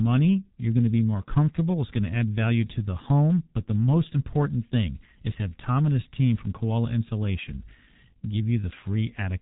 money. You're going to be more comfortable. It's going to add value to the home. But the most important thing is have Tom and his team from Koala Insulation give you the free attic